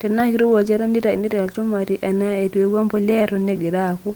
Tenaa keirowua olchata teneitayuni tolchumati naa etueaku empulia neton egira akuu.